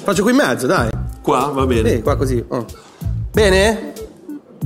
Faccio qui in mezzo, dai. Qua, va bene. Sì, qua così. Oh. Bene?